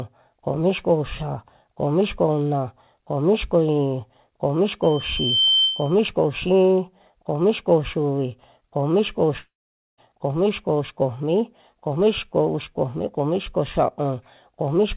komi xiko uxa, komi xiko una, komi xiko i'in, komi xiko uxi, komi xiko uxi iin, komi xiko uxiuvi, komi xiko uxi komi xiko uxi komi, komi xiko uxi komi, komi xiko xia'un, komixiko